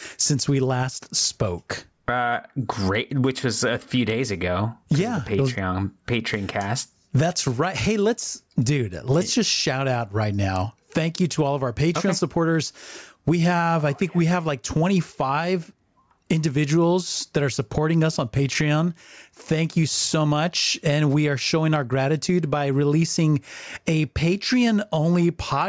since we last spoke? Uh, great, which was a few days ago. Yeah, Patreon, was, Patreon cast. That's right. Hey, let's, dude, let's just shout out right now. Thank you to all of our Patreon okay. supporters. We have, I think we have like 25 individuals that are supporting us on Patreon. Thank you so much. And we are showing our gratitude by releasing a Patreon only